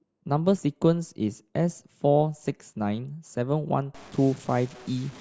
number sequence is S four six nine seven one two five E